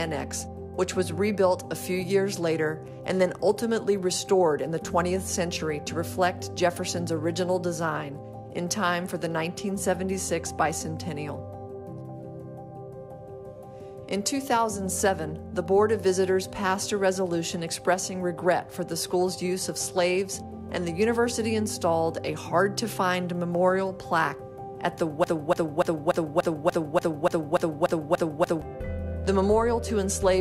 annex, which was rebuilt a few years later and then ultimately restored in the 20th century to reflect Jefferson's original design in time for the 1976 bicentennial. In 2007, the Board of Visitors passed a resolution expressing regret for the school's use of slaves, and the university installed a hard to find memorial plaque at the west The memorial to enslaved